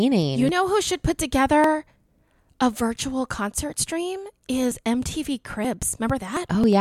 meaning. You know who should put together a virtual concert stream is MTV Cribs. Remember that? Oh yeah,